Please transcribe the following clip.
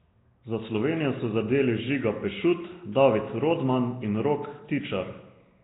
Za Slovenijo so zadeli Žiga Pešut, David Rodman in Rok Tičar.